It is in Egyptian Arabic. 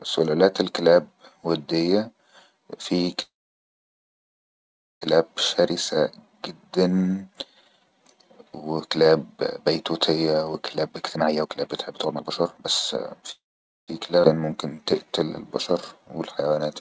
سلالات الكلاب ودية في كلاب شرسة جدا وكلاب بيتوتية وكلاب اجتماعية وكلاب بتحب تعد مع البشر بس هناك كلاب ممكن تأتل البشر وحيوانات